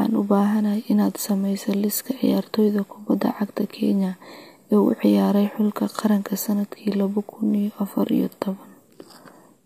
u baahanahay inaad sameyso liiska ciyaartoyda kubbadda cagta Kenya ee u ciyaaray xulka qaranka sanadki laba kun iyo afar iyo toban.